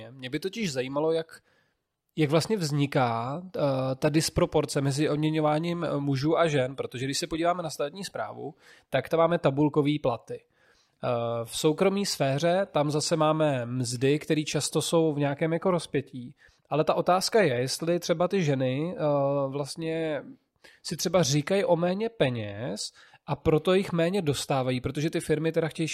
Mě by totiž zajímalo, jak, jak vlastně vzniká eh, ta disproporce mezi odměňováním mužů a žen, protože když se podíváme na státní zprávu, tak tam máme tabulkový platy. Eh, v soukromé sféře tam zase máme mzdy, které často jsou v nějakém jako rozpětí. Ale ta otázka je, jestli třeba ty ženy eh, vlastně si třeba říkají o méně peněz a proto jich méně dostávají, protože ty firmy teda chtějí